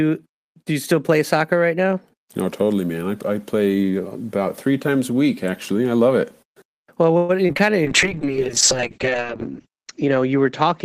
do do you still play soccer right now? No, totally, man. I, I play about three times a week. Actually, I love it. Well, what kind of intrigued me is like um, you know you were talking